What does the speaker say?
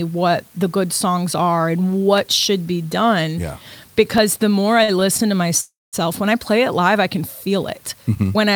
what the good songs are and what should be done. Yeah. Because the more I listen to myself, when I play it live, I can feel it. Mm-hmm. Whenever